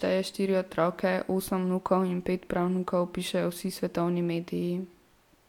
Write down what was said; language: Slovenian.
šteje štiri otroke, osem vnukov in pet pravnukov, pišejo vsi svetovni mediji.